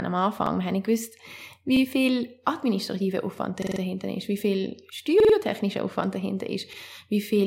am Anfang, wir haben nicht gewusst, wie viel administrativer Aufwand dahinter ist, wie viel steuertechnischer Aufwand dahinter ist, wie viel